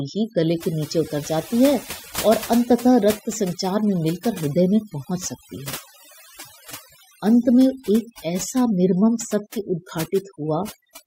ही गले के नीचे उतर जाती है और अंततः रक्त संचार में मिलकर हृदय में पहुंच सकती है अंत में एक ऐसा निर्मम सत्य उद्घाटित हुआ